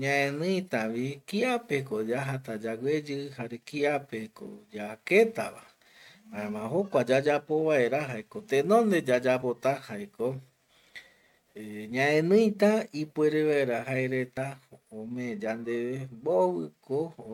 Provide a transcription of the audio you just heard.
ñaeniitavi kiapeko yajata yagueyi jare kiapeko yaketava jaema jokua yayapo vaera tenonde yayapota jaeko ñaeniita ipuere vaera jaereta ome yandeve mboviko